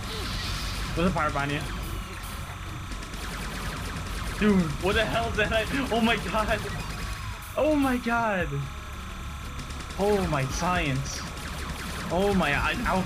There's a fire behind you. Dude, what the hell is that? Oh my god! Oh my god! Oh my science! Oh my Albert